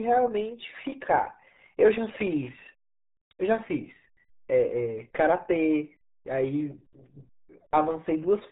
realmente ficar. Eu já fiz, eu já fiz é, é, karatê, aí avancei duas